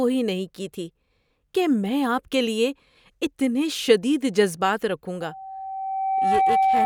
ہی نہیں کی تھی کہ میں آپ کے لیے اتنے شدید جذبات رکھوں گا۔ یہ ایک